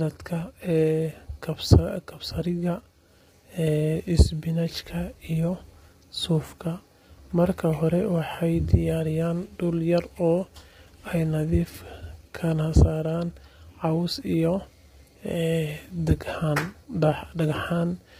saladhka, kabsariga, isbinaajka iyo suufka. Marka hore, waxay diyaariyaan dhul yar oo ay nadiifiyaan kana saaraan caws iyo dhagxaan